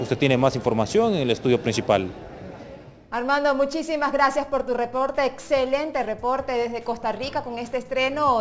usted tiene más información en el estudio principal. Armando, muchísimas gracias por tu reporte, excelente reporte desde Costa Rica con este estreno